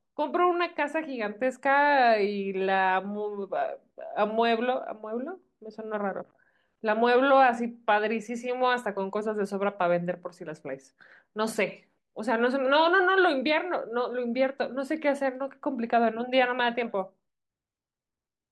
compro una casa gigantesca y la mu- a- amueblo, amueblo, me suena raro. La amueblo así padricísimo, hasta con cosas de sobra para vender por si las flies. No sé. O sea, no, sé- no, no, no, lo invierno, no, lo invierto. No sé qué hacer, no, qué complicado. En un día no me da tiempo.